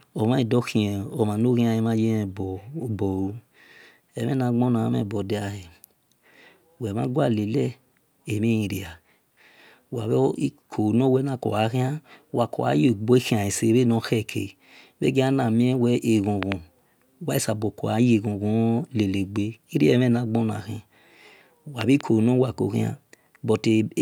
wel dor khie omhan nor mhan len ya khien omhan nor ma le iyale ebolu emhona omhen bodia hw wel mhan gua lele mi ghi ria wa bhi kolu nor wel nakogha khian wa ko gha ye gbe nakogha khian wa ko gha ye gbe khaese bhe nor kheke bhe gia mie we eghogho wa sabogha ko gha ye ghon ghon lele gbe irie emhe na ghona khi